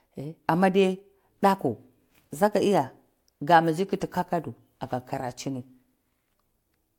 a a made daku zakaiyi ga mbizi kiti kakadu aga karaeini